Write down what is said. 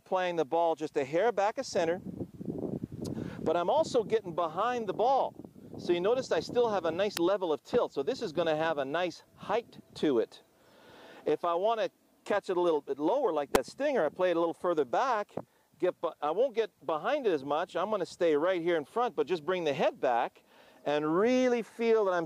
playing the ball just a hair back of center, but I'm also getting behind the ball. So you notice I still have a nice level of tilt. So this is going to have a nice height to it. If I want to catch it a little bit lower like that stinger, I play it a little further back. Get, I won't get behind it as much. I'm going to stay right here in front, but just bring the head back and really feel that I'm